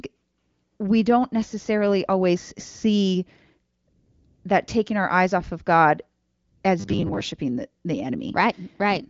we don't necessarily always see that taking our eyes off of God as being worshiping the, the enemy. Right, right.